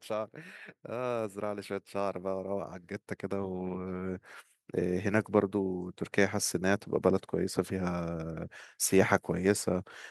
شعر اه ازرع لي شويه شعر بقى وروق على الجته كده و آه، هناك برضو تركيا حاسس انها تبقى بلد كويسه فيها سياحه كويسه